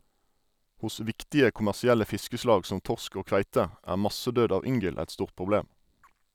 Hos viktige kommersielle fiskeslag som torsk og kveite er massedød av yngel et stort problem.